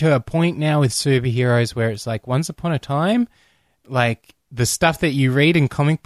to a point now with superheroes where it's like once upon a time, like the stuff that you read in comic